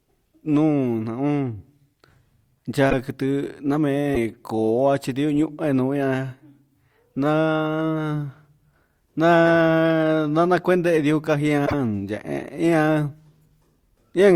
nuun jaan namee cuachi nian nana cuende ndioo cajin ean yehe ean